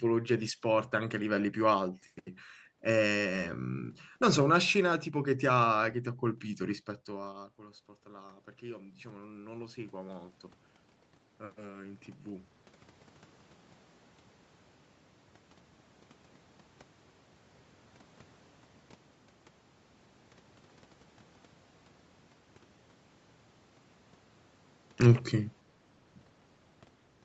tipologia di sport anche a livelli più alti. Ehm, non so, una scena tipo che ti ha, che ti ha colpito rispetto a quello sport là, perché io diciamo non, non lo seguo molto, eh, in TV. Ok.